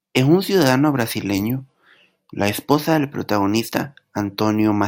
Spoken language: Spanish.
En un ciudadano brasileño, la esposa del protagonista Antonio